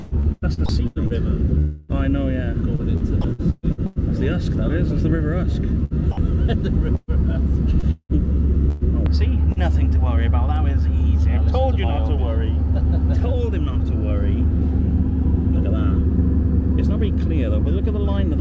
the Usk, that is. is—it's the River Usk. the River Usk. See? Nothing to worry about. That was easy. I told you not to worry. told him not to worry. Look at that. It's not very clear though, but look at the line of the